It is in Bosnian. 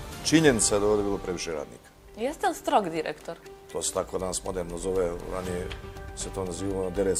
Činjenica je da ovdje bilo previše radnika. Jeste li strog direktor? To se tako danas moderno zove, ranije se to nazivalo na derece